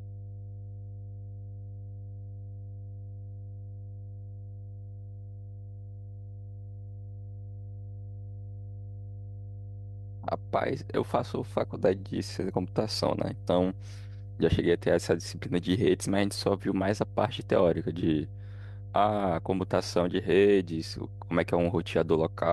Rapaz, eu faço faculdade de ciência da computação, né? Então, já cheguei a ter essa disciplina de redes, mas a gente só viu mais a parte teórica de a computação de redes, o- como é que é um roteador